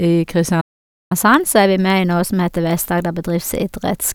I Kristiansand så er vi med i noe som heter Vest-Agder bedriftsidrettskrets.